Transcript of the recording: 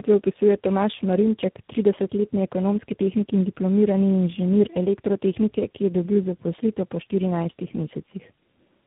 opisuje Tomaž Marinček, tridesetletni ekonomski tehnik in diplomirani inženir elektrotehnike, ki je dobil zaposlitev po štirinajstih mesecih.